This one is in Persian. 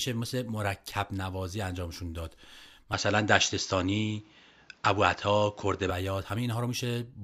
میشه مثل مرکب نوازی انجامشون داد مثلا دشتستانی ابو عطا کرد بیاد همه اینها رو میشه با